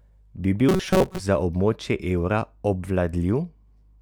Bi bil šok za območje evra obvladljiv?